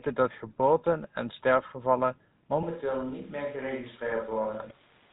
dat geboorten en sterfgevallen momenteel niet meer geregistreerd worden.